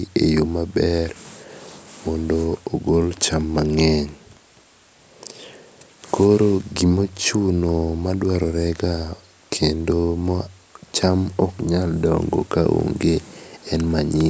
eyo maber mondo ogol cham mang'eny. Koro gima ochuno dwarore ga kendo ma cham ok nyal dongo kaonge en manyiwa.